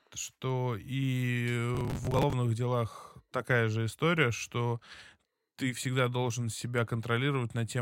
что и э, в уголовных делах такая же история, что ты всегда должен себя контролировать на